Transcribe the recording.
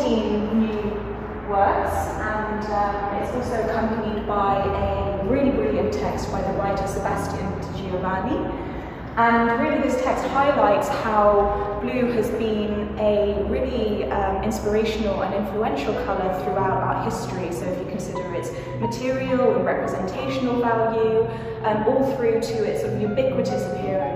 14 new works and um, it's also accompanied by a really brilliant text by the writer Sebastian Di Giovanni. And really this text highlights how blue has been a really um, inspirational and influential colour throughout art history. So if you consider its material and representational value, um, all through to its sort of ubiquitous appearance